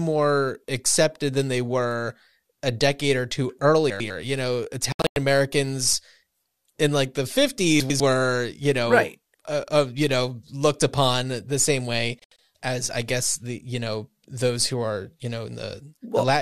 more accepted than they were a decade or two earlier. You know, Italian Americans in like the 50s were, you know, right. Uh, uh, you know, looked upon the same way as I guess the, you know, those who are, you know, in the, well, the Latin